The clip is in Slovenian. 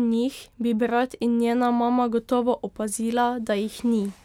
njih, bi brat in njena mama gotovo opazila, da jih ni.